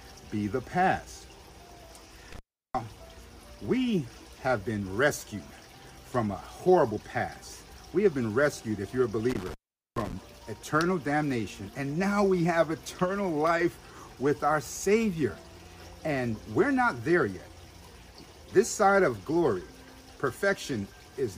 be the past. we have been rescued from a horrible past. We have been rescued, if you're a believer, eternal damnation. And now we have eternal life with our Savior. And we're not there yet. This side of glory, perfection is